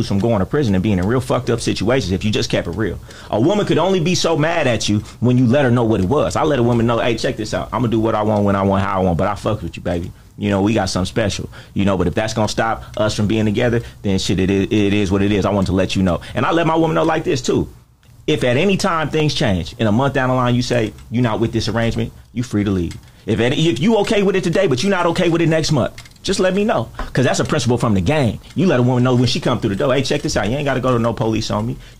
from going to prison and being in real fucked up situations if you just kept it real. A woman could only be so mad at you when you let her know what it was. I let a woman know, hey, check this out. I'm gonna do what I want when I want, how I want, but I fuck with you, baby. You know, we got something special. You know, but if that's gonna stop us from being together, then shit, it is, it is what it is. I want to let you know, and I let my woman know like this too. If at any time things change, in a month down the line, you say you're not with this arrangement, you free to leave. If at if you okay with it today, but you're not okay with it next month, just let me know, because that's a principle from the game. You let a woman know when she come through the door. Hey, check this out. You ain't got to go to no police on me.